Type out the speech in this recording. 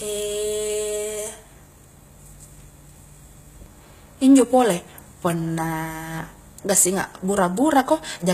injo pole, punna gassing akbura-bura ko,